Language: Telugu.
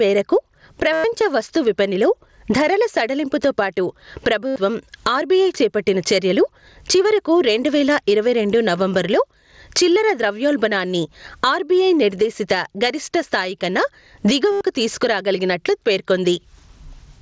మేరకు ప్రపంచ వస్తు విపణిలో ధరల సడలింపుతోపాటు ప్రభుత్వం, ఆర్బిఐ చేపట్టిన చర్యలు చివరకు రెండువేల ఇరవైరెండు నవంబరులో చిల్లర ద్రవ్యోల్బణాన్ని ఆర్బిఐ నిర్దేశిత గరిష్ఠస్థాయికన్నా దిగువకు తీసుకురాగలిగినట్లు పేర్కొంది.